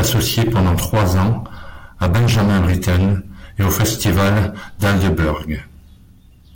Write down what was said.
associé pendant trois ans à Benjamin Britten et au festival d'Aldeburgh.